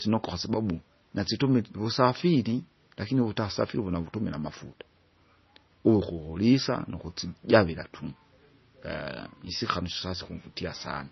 Ndusinokwa kwasabau, nasitumile uvusafiri, lakini uvata safiri uvu navutumila amafuta. Uvu kuvulisa, nukutsijavila tunu, nisika nususa sikumvutia sana.